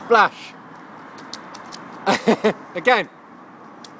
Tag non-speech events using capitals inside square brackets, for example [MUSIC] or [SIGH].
splash. [LAUGHS] Again.